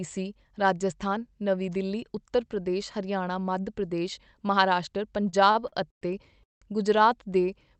ਰਾਜਸਥਾਨ, ਨਵੀਂ ਦਿੱਲੀ, ਉੱਤਰ ਪ੍ਰਦੇਸ਼, ਹਰਿਆਣਾ, ਮੱਧ ਪ੍ਰਦੇਸ਼, ਮਹਾਰਾਸ਼ਟਰ, ਪੰਜਾਬ ਅਤੇ ਗੁਜਰਾਤ ਦੇ